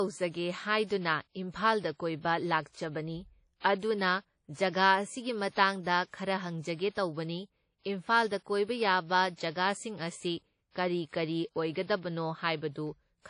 ꯇꯧꯖꯒꯦ ꯍꯥꯢꯗꯨꯅ ꯏꯝꯐꯥꯜꯗ ꯀꯣꯏꯕ ꯂꯥꯛꯆꯕꯅꯤ, ꯑꯗꯨꯅ ꯖꯒꯥ ꯑꯁꯤꯒꯤ ꯃꯇꯥꯡꯗ ꯈꯔ ꯍꯪꯖꯒꯦ ꯇꯧꯕꯅꯤ, ꯏꯝꯐꯥꯜꯗ ꯀꯣꯏꯕ ꯌꯥꯕ ꯖꯒꯥꯁꯤꯡ ꯑꯁꯤ ꯀꯔꯤ ꯀꯔꯤ ꯑꯣꯏꯒꯗꯕꯅꯣ ꯍꯥꯢꯕꯗꯨ